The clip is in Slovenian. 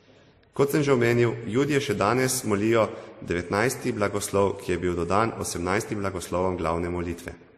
Kot sem že omenil, Judje še danes molijo devetnajsti blagoslov, ki je bil dodan osemnajstim blagoslovom glavne molitve.